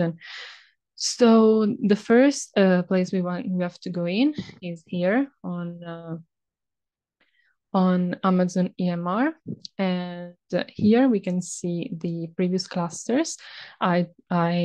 So the first uh, place we want we have to go in is here on uh, on Amazon EMR. And uh, here we can see the previous clusters. I,